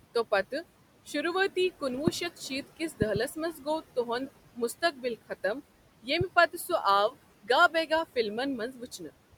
تۄپتہٕ، شروعاتی کُنوُہ شیتھ شیت کِس دہلس منٛز گوٚو تہنٛد مُستَقبٕل ختم یمہِ پتہٕ سُہ آو گاہ بٮ۪گاہ ِفلمَن منٛز وُچھنہٕ۔